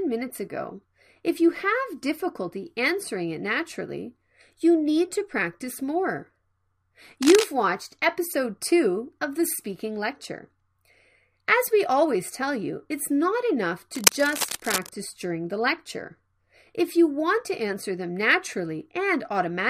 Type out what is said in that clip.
minutes ago, if you have difficulty answering it naturally, you need to practice more. You've watched episode 2 of the speaking lecture. As we always tell you, it's not enough to just practice during the lecture. If you want to answer them naturally and